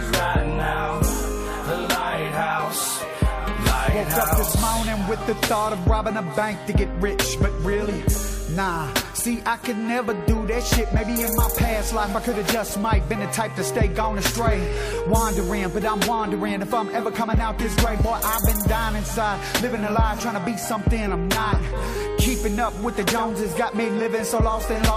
you right now. The lighthouse. lighthouse. Woke up this morning with the thought of robbing a bank to get rich, but really, nah. See, I could never do that shit. Maybe in my past life, I could've just might been the type to stay gone astray. Wandering, but I'm wandering. If I'm ever coming out this way, boy, I've been dying inside. Living a lie, trying to be something I'm not. Keeping up with the Joneses got me living so lost and